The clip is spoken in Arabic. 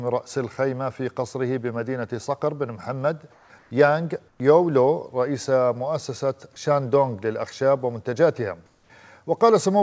رأس الخيمة في قصره بمدينة صقر بن محمد يانغ يولو رئيس مؤسسة شاندونغ للأخشاب ومنتجاتها وقال سموه